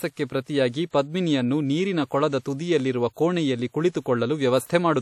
ಪ್ರತಿಯಾಗಿ ಪದ್ಮಿನಿಯನ್ನು ನೀರಿನ ಕೊಳದ ತುದಿಯಲ್ಲಿರುವ ಕೋಣೆಯಲ್ಲಿ ಕುಳಿತುಕೊಳ್ಳಲು ವ್ಯವಸ್ಥೆ